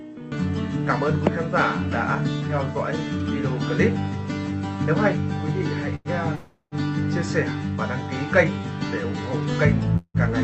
Cảm ơn quý khán giả đã theo dõi video clip. Nếu hay, quý vị hãy à, chia sẻ và đăng ký kênh để ủng hộ kênh càng ngày